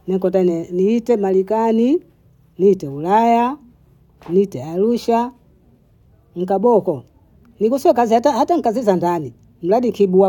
nikutane niite Marikani, niite Ulaya, niite Arusha, nkaboko. Nikoso kazi hata hata nkazi za ndani mladikigua